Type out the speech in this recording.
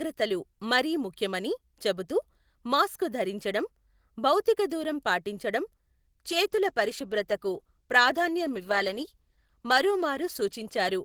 జాగ్రత్తలు మరీ ముఖ్యమని చెబుతూ మాస్కు ధరించటం, భౌతిక దూరం పాటించటం, చేతుల పరిఉశుభ్రతకు ప్రాధాన్యమివ్వాలని మరోమారు సూచించారు.